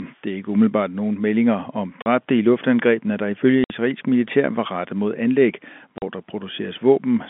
Det er ikke umiddelbart nogen meldinger om dræbte i luftangrebene, der ifølge israelsk militær var rettet mod anlæg, hvor der produceres våben,